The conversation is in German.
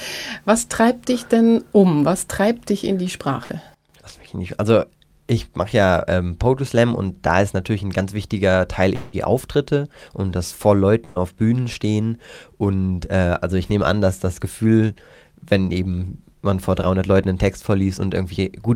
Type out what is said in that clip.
Was treibt dich denn um? Was treibt dich in die Sprache? Lass mich nicht. Also ich mache ja ähm, Poetry Slam und da ist natürlich ein ganz wichtiger Teil die Auftritte und das vor Leuten auf Bühnen stehen. Und äh, also ich nehme an, dass das Gefühl, wenn eben man vor 300 Leuten einen Text vorliest und irgendwie gute